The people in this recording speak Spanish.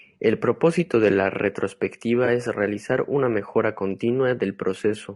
El propósito de la retrospectiva es realizar una mejora continua del proceso.